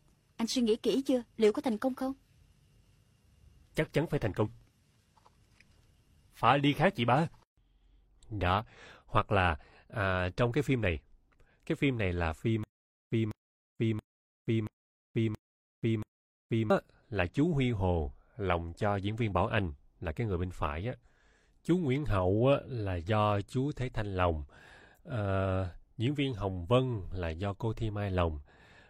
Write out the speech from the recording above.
Anh suy nghĩ kỹ chưa Liệu có thành công không Chắc chắn phải thành công Phải đi khác chị ba Đó Hoặc là à, trong cái phim này Cái phim này là phim á là chú Huy Hồ Lòng cho diễn viên Bảo Anh Là cái người bên phải á Chú Nguyễn Hậu á, là do chú Thế Thanh Lòng à, Diễn viên Hồng Vân là do cô Thi Mai Lòng